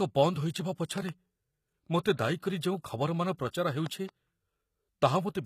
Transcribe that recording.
ବନ୍ଦ ହୋଇଯିବା ପଛରେ ମୋତେ ଦାୟୀ କରି ଯେଉଁ ଖବରମାନ ପ୍ରଚାର ହେଉଛି, ତାହା ମୋତେ